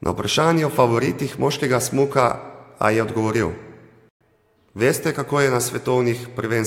Na vprašanje o favoritih moškega smuka, a je odgovoril: "Veste, kako je na svetovnih prvenstvih?